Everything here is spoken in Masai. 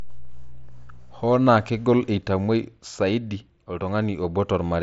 Hoo naa kegol eitamoi saidi oltungani obo tomarei.